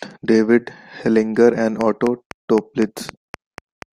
David Hellinger and Otto Toeplitz.